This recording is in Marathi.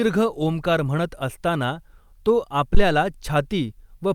दीर्घ ॐकार म्हणत असताना तो आपल्याला छाती व